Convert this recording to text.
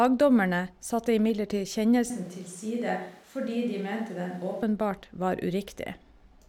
Fagdommerne satte imidlertid kjennelsen tilside, fordi de mente den åpenbart var uriktig.